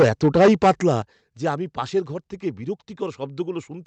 এতটাই পাতলা যে আমি পাশের ঘর থেকে বিরক্তিকর শব্দগুলো শুনতে